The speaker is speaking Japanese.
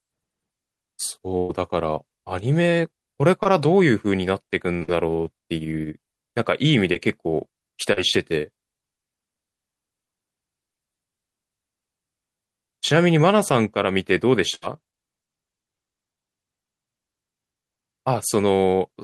そう、だから、アニメ、これからどういう風になっていくんだろうっていう、なんかいい意味で結構期待してて、ちなみにマナさんから見てどうでしたあ、その、